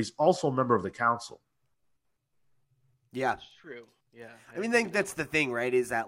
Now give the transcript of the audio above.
he's also a member of the council. Yeah, that's true. Yeah, I, I mean, think that's the thing, right? Is that